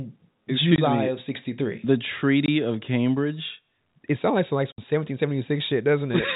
Excuse July me, of 63. The Treaty of Cambridge? It sounds like some, like some 1776 shit, doesn't